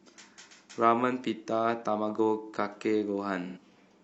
Ramen Pita Tamago Kake Gohan